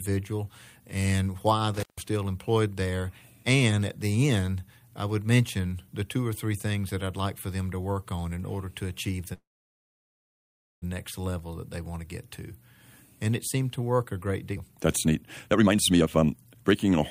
individual and why still employed there. And at the end, I would mention the two or three things that I'd like for them to work on in order to achieve the next level that they want to get to. And it seemed to work a great deal. That's neat. That reminds me of um, breaking a